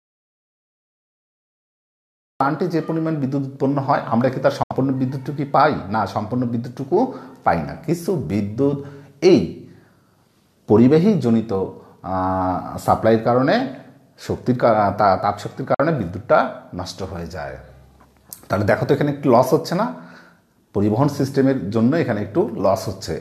প্লান্টে যে পরিমাণ বিদ্যুৎ উৎপন্ন হয় আমরা কি তার সম্পূর্ণ বিদ্যুৎটুকু পাই না সম্পূর্ণ বিদ্যুৎটুকু পাই না কিছু বিদ্যুৎ এই পরিবাহী জনিত সাপ্লাইয়ের কারণে শক্তির তাপ শক্তির কারণে বিদ্যুৎটা নষ্ট হয়ে যায় তাহলে দেখো তো এখানে একটু লস হচ্ছে না পরিবহন সিস্টেমের জন্য এখানে একটু লস হচ্ছে